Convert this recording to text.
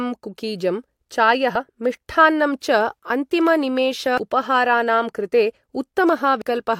कुकीजं, चायः, मिष्टान्नं च अन्तिम निमेष उपहारानाम् कृते उत्तमः विकल्पः